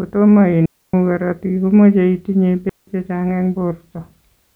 Ngotomo korotik, komechei itinye beek chechang eng borto